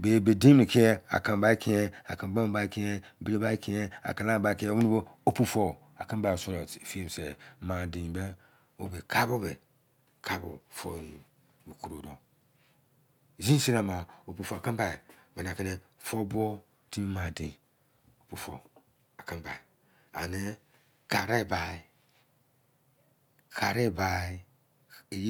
bei deiin mini ki aken bai ken, aken bombai kien biribai kien kien, womini bo aken lam bai kien ba, opu fou. Aken bai a bo suo serii se. Ani kari yi